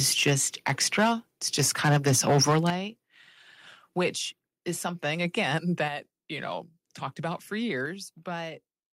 just extra. It's just kind of this overlay, which is something, again, that, you know, talked about for years, but.